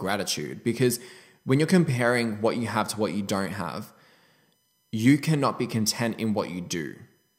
gratitude because when you're comparing what you have to what you don't have, you cannot be content in what you do